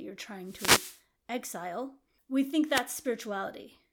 you're trying to exile we think that's spirituality